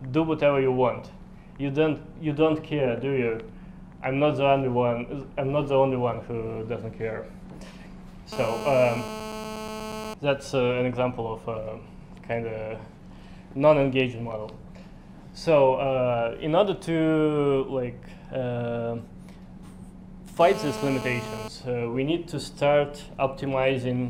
Do whatever you want. You don't, you don't care, do you? I'm not the only one. I'm not the only one who doesn't care. So um, that's uh, an example of a uh, kind of non-engaging model. So uh, in order to like uh, fight these limitations, uh, we need to start optimizing